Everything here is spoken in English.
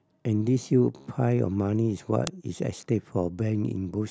and this huge pile of money is what is at stake for bank in both